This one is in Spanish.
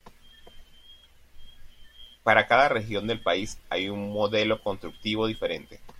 Para cada región del país hay un modelo constructivo diferente.